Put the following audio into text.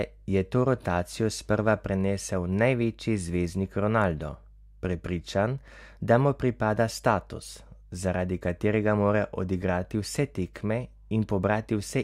je to rotacijo sprva prenesel največji zvezdnik Ronaldo, prepričan, da mu pripada status, zaradi katerega mora odigrati vse tekme in pobrati vse